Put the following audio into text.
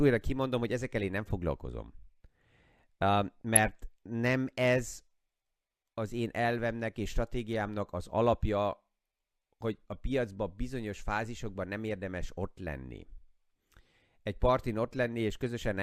újra kimondom, hogy ezekkel én nem foglalkozom. Um, mert nem ez az én elvemnek és stratégiámnak az alapja, hogy a piacban bizonyos fázisokban nem érdemes ott lenni. Egy partin ott lenni és közösen